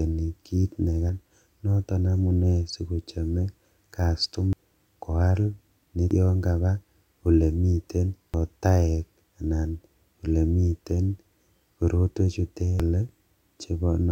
kit nekararan. Noton amune sikochame kastomaek koal nitet yon kaba olemiten sotaek anan olemiten korotwe chutet chekiale chenomege